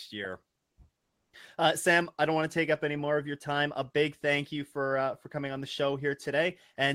year. Uh, Sam, I don't want to take up any more of your time. A big thank you for uh, for coming on the show here today, and